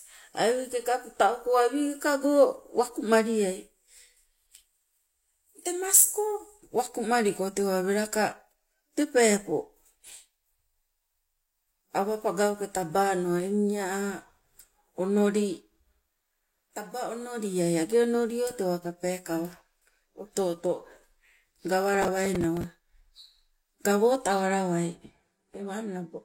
awigeka puta uko awigekago wakumaliai, temasko wakumaliko tewa welaka tee peepo awa pangauke tabano eng ia aa onoli taba onoliai age onolio tewa peekawa oto oto gawalawai nawa gawotawalawai. Tewang labo.